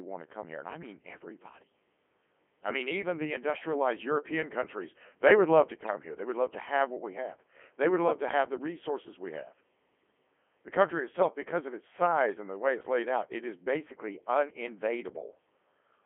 want to come here? And I mean everybody. I mean, even the industrialized European countries, they would love to come here. They would love to have what we have. They would love to have the resources we have. The country itself, because of its size and the way it's laid out, it is basically uninvadable.